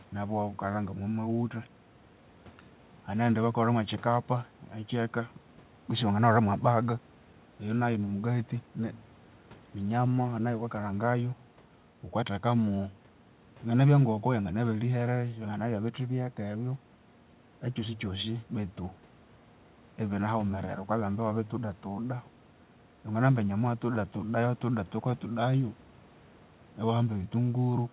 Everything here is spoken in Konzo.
Nabu iwabukalhanga omomawutha, hane eyindi ehyabakahulha mu kyikapa ekyeka kutse wanginahulha mwebaga eyu nayu nimugati kutse ninyama nayu wukakalhangayu. Wukathekamu enkoko yanginabya erihere, yanginabya ebithi byeka ebyo ekyosikyosi betu ibinehaghumerere wukabihamba iwabitudatuda. Wanginahamba enyama iwatudatuda wukabya wabitudayu iwahamba ebithunguru,